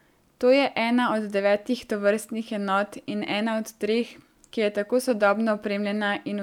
To je ena od devetih tovrstnih enot in ena od treh, ki je tako sodobno opremljena in